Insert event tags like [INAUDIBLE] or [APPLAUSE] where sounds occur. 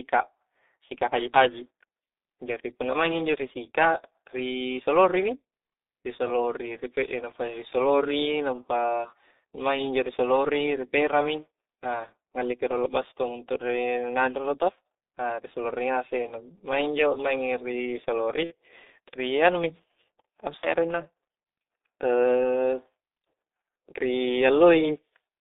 sikak, sikak hajik-hajik, jari punna maing injo ri sikak ri solori mi [UNINTELLIGIBLE] nampa maing injo ri solori ri pera mi, [HESITATION] ngalle ki rolo baskom untuk ri naro rolo toh, risolori ngasek, maing injo ri solori ri anumi ri apssek arenna, [HESITATION] ri alloi mi,